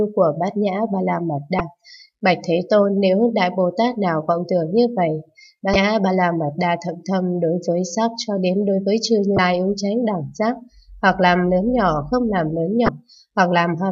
của bát nhã ba la mật đa. Bạch Thế Tôn nếu Đại Bồ Tát nào vọng tưởng như vậy, Bát nhã ba la mật đa thậm thâm đối với sắc cho đến đối với chư như lai ứng tránh đẳng giác, hoặc làm lớn nhỏ không làm lớn nhỏ, hoặc làm hợp